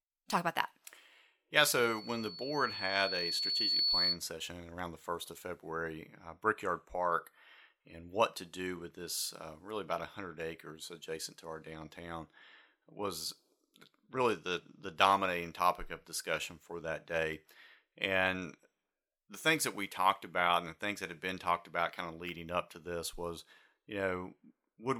talk about that? Yeah, so when the board had a strategic planning session around the 1st of February, uh, Brickyard Park and what to do with this uh, really about 100 acres adjacent to our downtown was really the, the dominating topic of discussion for that day. And the things that we talked about and the things that had been talked about kind of leading up to this was, you know, would